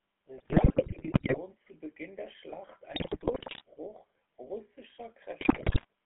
Reserve-Division zu Beginn der Schlacht einen Durchbruch russischer Kräfte.